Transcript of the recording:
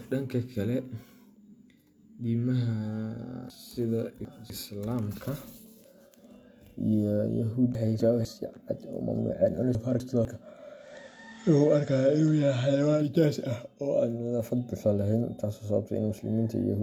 Dhanka kale, diimaha sida Islaamka iyo Yahuudda waxay si cad u mamnuuceen cunista doofarka, iyagoo u arkaya inuu yahay xayawaan nijaas ah oo aan nadaafad buuxda lahayn, taasoo sababtay in Muslimiinta iyo